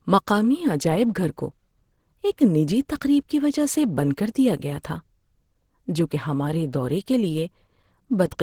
مقامی عجائب گھر کو ایک نجی تقریب کی وجہ سے بند کر دیا گیا تھا، جو کہ ہمارے دورے کے لیے